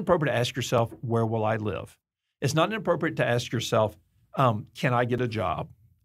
inappropriate to ask yourself, where will I live? It's not inappropriate to ask yourself, um, can I get a job?